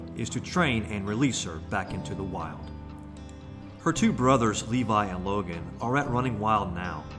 is to train and release her back into the wild. Her two brothers, Levi and Logan, are at Running Wild now.